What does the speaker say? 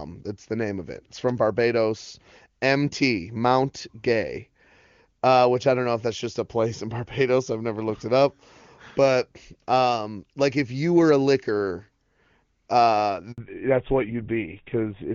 that's the name of it it's from barbados mt mount gay uh, which i don't know if that's just a place in barbados i've never looked it up but um, like if you were a liquor uh that's what you'd be because it's